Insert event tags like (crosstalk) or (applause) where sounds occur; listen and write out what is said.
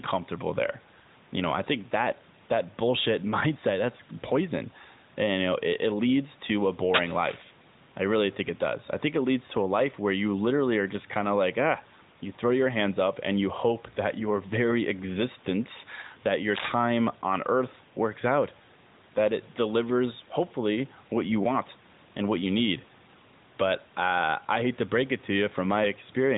comfortable there you know i think that that bullshit (laughs) mindset that's poison and you know it, it leads to a boring life. I really think it does. I think it leads to a life where you literally are just kind of like ah, you throw your hands up and you hope that your very existence, that your time on earth works out, that it delivers, hopefully, what you want and what you need. But uh, I hate to break it to you, from my experience,